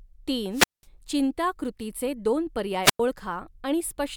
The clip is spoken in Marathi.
तीन चिंता कृतीचे दोन पर्याय ओळखा आणि स्पष्ट